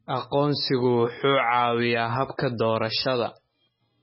Aqoonsigu wuxuu caawiyaa habka doorashada.